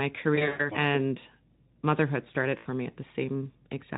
my career and motherhood started for me at the same exact